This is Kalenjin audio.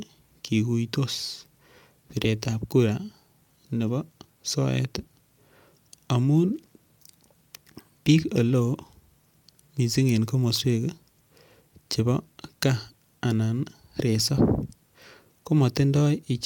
kiguitos piretab kura nebo soet amun biik ole oo mising en komoswek chebo gaa anan resop komotindoi